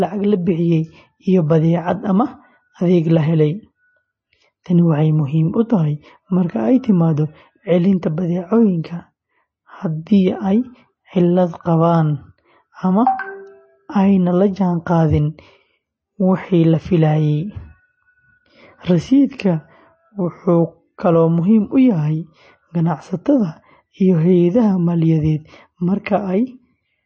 lacag la bixiyey iyo badeecad ama adeeg la helay. Tani waxay muhiim u tahay marka ay timaado celinta badeecooyinka, haddii ay cilad qabaan ama aanay la jaanqaadin wixii la filayey. Rasiidhka wuxuu kaloo muhiim u yahay ganacsatada iyo hay’adaha maaliyadeed marka ay